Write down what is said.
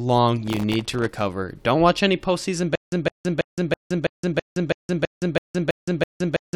long you need to recover. Don't watch any postseason gods